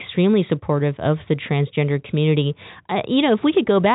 extremely supportive of the transgender community. Uh, you know, if we could go back